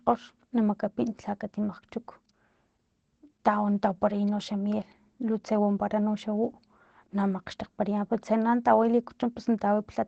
xkgox na makapin lha kati makchux k tawa na tawaparay no xa xamiel le tse wanpara uno xau manaxtakgparay lu tse na taway likuchun pus nataway palha